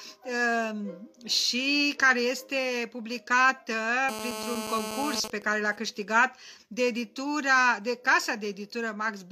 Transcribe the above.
eh, și care este publicată printr-un concurs pe care l-a câștigat de editura, de Casa de Editură Max